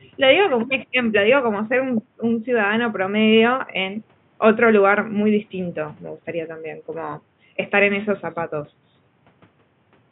Lo digo como un ejemplo, digo como ser un, un ciudadano promedio en otro lugar muy distinto, me gustaría también, como estar en esos zapatos.